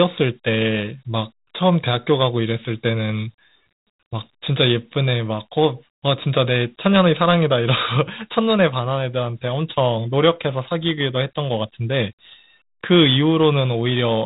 어렸을 때, 막, 처음 대학교 가고 이랬을 때는, 막, 진짜 예쁜 애 막, 어, 와, 진짜 내 천년의 사랑이다, 이러고, 첫눈에 반한 애들한테 엄청 노력해서 사귀기도 했던 것 같은데, 그 이후로는 오히려